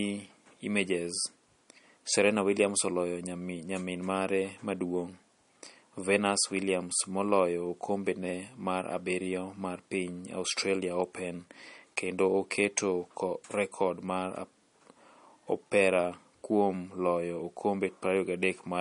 Images. Serena Williams oloyo nyamin mare maduong', Venus Williams moloyo okombe ne mar abiriyo mar piny Australia open, kendo oketo rekod mar Opera kuom loyo okombe 23 mar